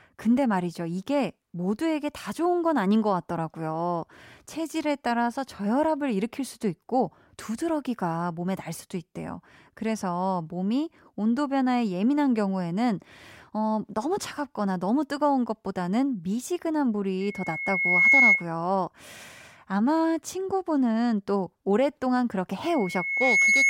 근데 말이죠. 이게 모두에게 다 좋은 건 아닌 것 같더라고요. 체질에 따라서 저혈압을 일으킬 수도 있고 두드러기가 몸에 날 수도 있대요. 그래서 몸이 온도 변화에 예민한 경우에는 어, 너무 차갑거나 너무 뜨거운 것보다는 미지근한 물이 더 낫다고 하더라고요. 아마 친구분은 또 오랫동안 그렇게 해 오셨고 그게